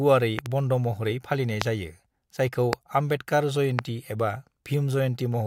गुवारै बन्द महरै फालिनाय जायो, जायखौ आम्बेडकार जयन्ती एबा भीम जयन्ती